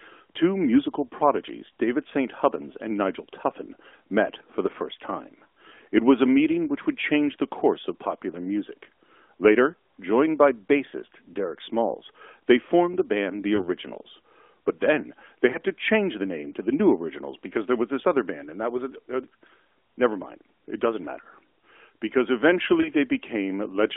two musical prodigies, David St. Hubbins and Nigel Tufnel, met for the first time. It was a meeting which would change the course of popular music. Later, joined by bassist Derek Smalls, they formed the band The Originals. But then they had to change the name to The New Originals because there was this other band, and that was a. a never mind, it doesn't matter because eventually they became